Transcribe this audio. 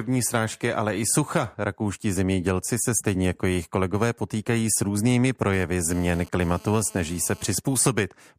srážky, ale i sucha. Rakouští zemědělci se stejně jako jejich kolegové potýkají s různými projevy změn klimatu a snaží se přizpůsobit.